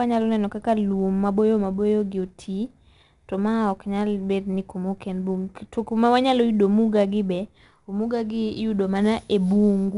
wanyalo neno kaka lum maboyo maboyo otii, to ma ok nyal bedo kuma oken bungu. To kuma wanyalo yudo omuga gi be, omuga nyalo mana yudo e bungu